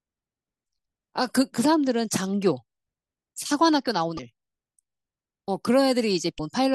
아, 그, 그 사람들은 장교, 사관학교 나온 애들. 어, 그런 애들이 이제 뭔 파일럿